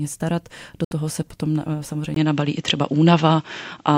ně starat. Do toho se potom na, eh, samozřejmě nabalí i třeba únava